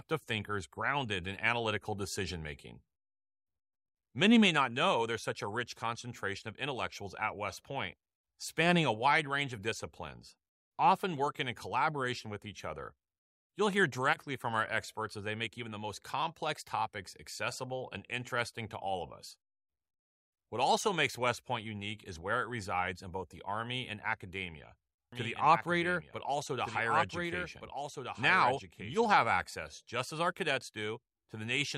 thinkers grounded in analytical decision making. Many may not know there's such a rich concentration of intellectuals at West Point, spanning a wide range of disciplines, often working in collaboration with each other. You'll hear directly from our experts as they make even the most complex topics accessible and interesting to all of us. What also makes West Point unique is where it resides in both the Army and academia, to the operator, but also to higher education. Now, you'll have access, just as our cadets do, to the nation's